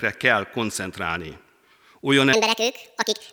kell koncentrálni. Olyan emberek ők, akik